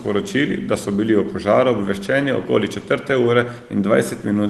sporočili, da so bili o požaru obveščeni okoli četrte ure in dvajset minut